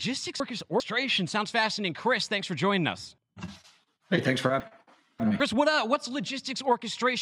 logistics orchestration. Sounds fascinating. Chris, thanks for joining us. Hey, thanks for having me. Chris, what, uh, what's logistics orchestration?